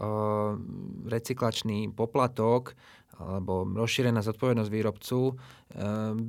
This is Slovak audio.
recyklačný poplatok alebo rozšírená zodpovednosť výrobcu e, by